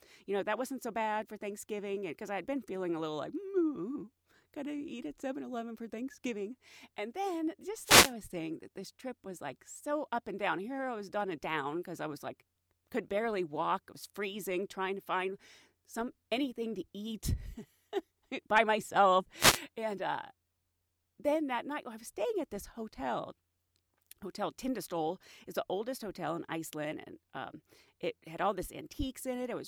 you know that wasn't so bad for Thanksgiving, because I had been feeling a little like. Mm, gotta eat at 7-Eleven for Thanksgiving. And then, just like I was saying, that this trip was like so up and down. Here I was done and down because I was like, could barely walk. It was freezing, trying to find some anything to eat. by myself. And uh, then that night, I was staying at this hotel. Hotel Tindastol is the oldest hotel in Iceland, and um, it had all this antiques in it. It was